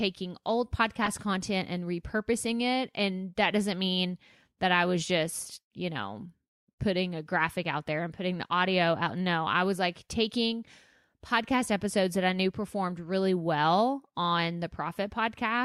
taking old podcast content and repurposing it. And that doesn't mean that I was just, you know, putting a graphic out there and putting the audio out. No, I was like taking podcast episodes that I knew performed really well on the Profit podcast